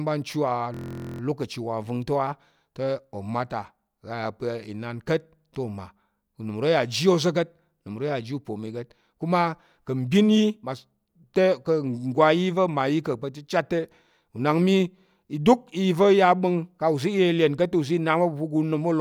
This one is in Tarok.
m ɓa chu alokachi wa ava̱ng ta̱ á te oma ta, a yà pa̱ inan ka̱t te oma unəm uro yà ji oza̱ ka̱t unəm uro yà ji upo mi ka̱t. Kuma ka̱ mbin yi ngwan yi va̱ mmayi ko pa̱ chichat te, unang mi duk i va o nəm kang oza̱ iya ilyen ka̱t te oza̱ i là á ɓu pa̱ u ga u là